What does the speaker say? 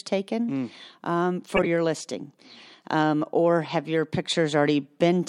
taken mm. um, for your listing? Um, or have your pictures already been